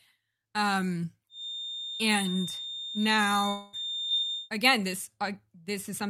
Um, and now, again, this uh, this is